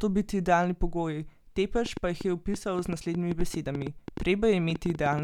to biti idealni pogoji, Tepeš pa jih je opisal z naslednjimi besedami: 'Treba je imeti idealne